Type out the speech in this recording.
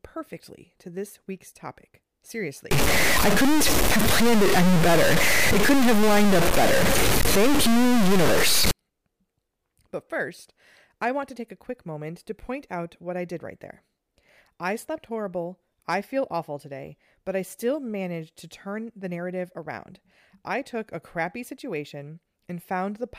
perfectly to this week's topic. Seriously, I couldn't have planned it any better. It couldn't have lined up better. Thank you, universe. But first, I want to take a quick moment to point out what I did right there. I slept horrible. I feel awful today, but I still managed to turn the narrative around. I took a crappy situation and found the